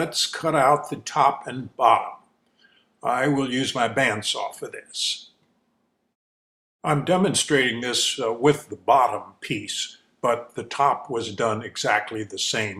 let's cut out the top and bottom. I will use my bandsaw for this. I'm demonstrating this uh, with the bottom piece, but the top was done exactly the same